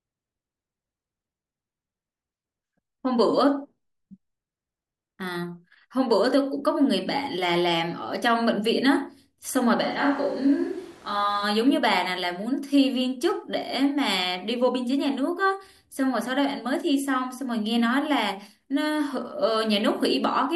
hôm bữa À, hôm bữa tôi cũng có một người bạn là làm ở trong bệnh viện á xong rồi bạn đó cũng ờ, giống như bà này là muốn thi viên chức để mà đi vô biên chế nhà nước á xong rồi sau đó bạn mới thi xong xong rồi nghe nói là nó hử- ờ, nhà nước hủy bỏ cái